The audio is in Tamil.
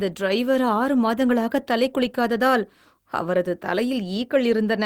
டிரைவர் ஆறு மாதங்களாக தலை குளிக்காததால், அவரது தலையில் ஈக்கள் இருந்தன.